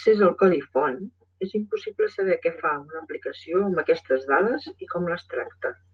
accés al codi font és impossible saber què fa una aplicació amb aquestes dades, i com les tracta.